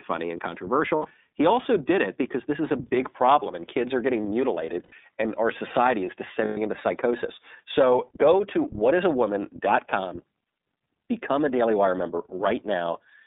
funny and controversial. He also did it because this is a big problem and kids are getting mutilated and our society is descending into psychosis. So go to whatisawoman.com, become a Daily Wire member right now,